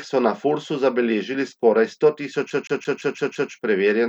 so na Fursu zabeležili skoraj sto tisoč preverjanj